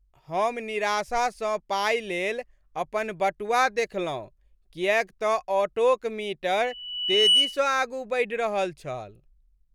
हम निराशासँ पाइ लेल अपन बटुआ देखलहुँ किएक तऽ ऑटोक मीटर तेजीसँ आगू बढ़ि रहल छल।